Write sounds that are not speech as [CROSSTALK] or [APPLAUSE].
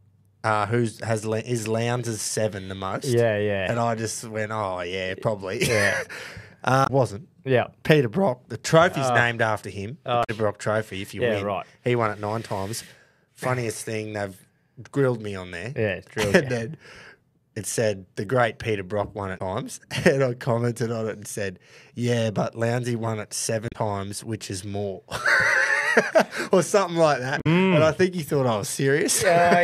uh, "Who's has is as seven the most?" Yeah, yeah. And I just went, "Oh yeah, probably." Yeah. [LAUGHS] uh, wasn't. Yeah. Peter Brock. The trophy's uh, named after him. The uh, Brock Trophy. If you yeah, win, right. He won it nine times. Funniest thing they've grilled me on there. Yeah, drilled. [LAUGHS] and then it said the great Peter Brock won it times, [LAUGHS] and I commented on it and said, "Yeah, but Lounsey won it seven times, which is more." [LAUGHS] or something like that. Mm. And I think he thought I was serious. Uh,